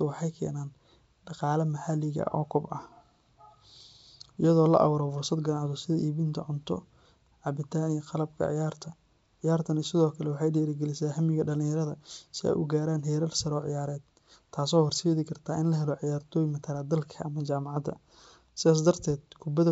waxay keenaan dhaqaalaha maxalliga ah oo kobca, iyadoo la abuuro fursado ganacsi sida iibinta cunto, cabitaan, iyo qalabka ciyaarta. Ciyaartani sidoo kale waxay dhiirrigelisaa hammiga dhalinyarada si ay u gaaraan heerar sare oo ciyaareed, taasoo horseedi karta in la helo ciyaartoy matala dalka ama jaamacadaha. Sidaas darteed, kubadda